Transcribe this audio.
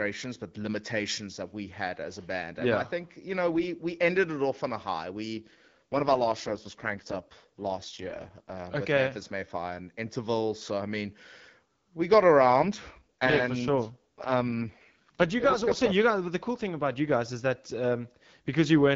frustrations, but limitations that we had as a band. And yeah. I think, you know, we we ended it off on a high. We one of our last shows was Krank'd Up last year uh, okay. with Memphis May Fire and Interval. So I mean, we got around. And, yeah, for sure. Um, but you guys also, you guys. The cool thing about you guys is that um, because you went